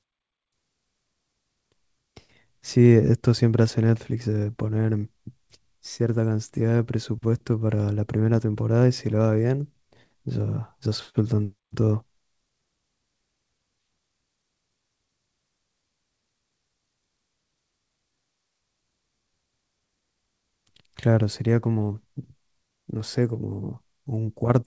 Sí, esto siempre hace Netflix, de poner cierta cantidad de presupuesto para la primera temporada y si lo va bien, ya, ya sueltan todo. Claro, sería como, no sé, como un cuarto